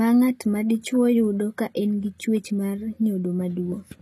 ma ng'at ma dichuo yudo ka en gi chuech mar nyodo maduong’?